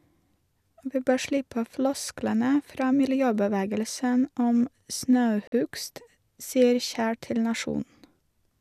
Vi bør slippe flosklene fra miljøbevegelsen om snauhugst, sier Kjær til Nationen.